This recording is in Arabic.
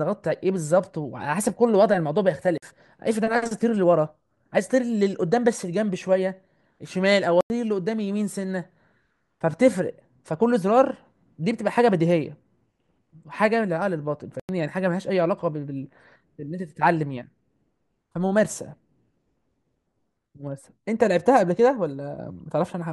ضغطت على ايه بالظبط وعلى حسب كل وضع الموضوع بيختلف افرض انا عايز اطير لورا عايز اطير لقدام بس الجنب شويه شمال او اطير لقدام يمين سنه فبتفرق فكل زرار دي بتبقى حاجه بديهيه حاجه من العقل الباطن فاهمني يعني حاجه ملهاش اي علاقه بال... بال... ان انت تتعلم يعني فممارسه ممارسه انت لعبتها قبل كده ولا ما تعرفش عنها حاجه